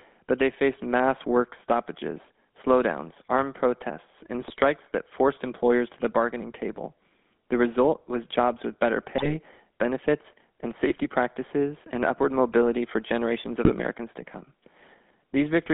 but they faced mass work stoppages, slowdowns, armed protests, and strikes that forced employers to the bargaining table. The result was jobs with better pay, benefits, and safety practices, and upward mobility for generations of Americans to come. These victories